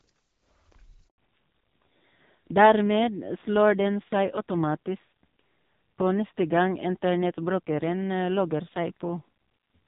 Dermed slår den seg automatisk på neste gang internettbrukeren logger seg på.